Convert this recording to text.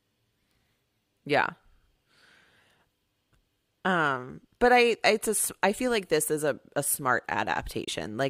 Yeah. Um, but I, it's a, I feel like this is a, a smart adaptation. Like,